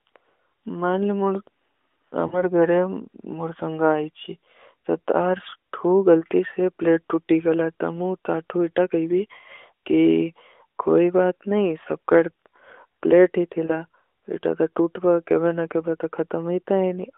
ମାଲୀ ମୁର ଅମର ଘରେ ମୁର ସଂଗା ଆଯୀଚୀ। ତର ଥୂ ଗଲ୍ତୀ ସେ ପ୍ଲେଟ ତୂଟୀ ଗଲା। ତମୂ ତା ଥୂ ଇଟା କହୀ ଭୀ କି କୋଈ ବାତ ନହୀଂ, ସବକର୍ଟ ପ୍ଲେଟ ହୀ ଥିଲା। ଇଟା ତୋ ତୂଟ ବା, କବେନା କବେନା ତୋ ଖତମ ହୀ ଥା ଇନୀ,